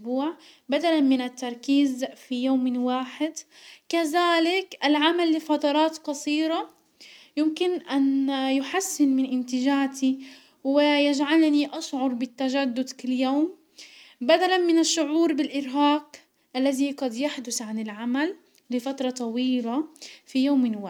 الاسبوع بدلا من التركيز في يوم واحد، كذلك العمل لفترات قصيرة يمكن ان يحسن من انتاجاتي ويجعلني اشعر بالتجدد كاليوم بدلا من الشعور بالارهاق الذي قد يحدس عن العمل لفترة طويلة في يوم